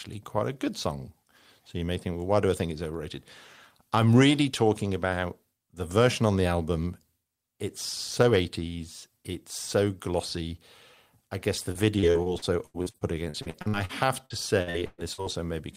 quite a good song. So you may think, well, why do I think it's overrated? I'm really talking about the version on the album. It's so 80s, it's so glossy. I guess the video also always put against me. And I have to say, and this also may be